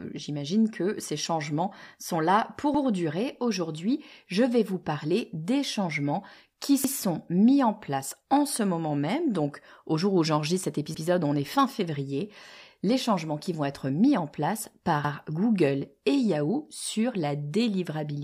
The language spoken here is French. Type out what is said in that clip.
j'imagine que ces changements sont là pour durer. Aujourd'hui je vais vous parler des changements qui sont mis en place en ce moment même, donc au jour où j'enregistre cet épisode, on est fin février, les changements qui vont être mis en place par Google et Yahoo sur la délivrabilité